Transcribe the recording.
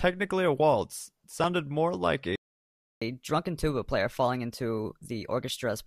technically a waltz, sounded more like a drunken tuba player falling into the orchestra's